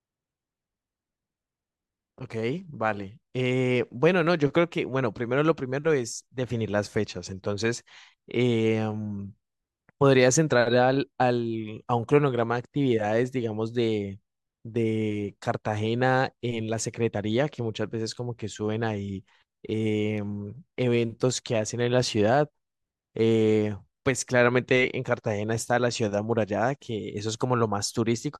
ok, vale. Eh, bueno, no, yo creo que, bueno, primero lo primero es definir las fechas, entonces... em, Podrías entrar al, al- a un cronograma de actividades, digamos, de, de Cartagena en la Secretaría, que muchas veces como que suben ahí em, eventos que hacen en la ciudad. Eh, pues claramente en Cartagena está la ciudad amurallada, que eso es como lo más turístico